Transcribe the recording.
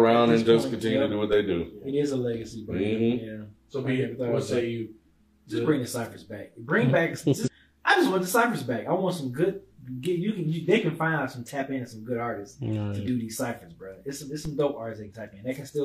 around and just point, continue yeah. to do what they do. It is a legacy brand. Mm-hmm. Yeah. So, be it. What say you? Just bring the ciphers back. Bring back. just, I just want the ciphers back. I want some good get you can you, they can find out some tap in and some good artists mm. to do these ciphers, bro. It's some it's some dope artists they can tap in. They can still